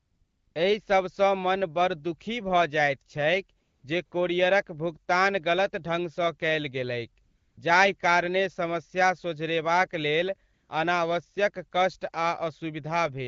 एहि सबसँ मन बड़ दुखी भऽ जाइत छैक जे कोरियरक भुगतान गलत ढङ्ग सँ कयल गेलैक जाहि कारणे समस्या सोझरेबाक लेल अनावश्यक कष्ट आ असुविधा